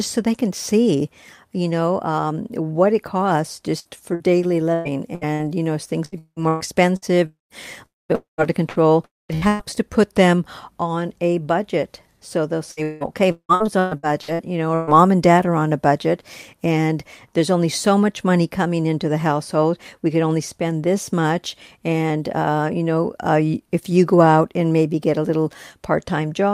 just so they can see, you know, um, what it costs just for daily living. And, you know, as things are getting more expensive bit out of control, helps to put them on a budget so they'll say, well, okay, mom's on a budget, you know, or mom and dad are on a budget, and there's only so much money coming into the household. We can only spend this much. And, uh, you know, uh, if you go out and maybe get a little part time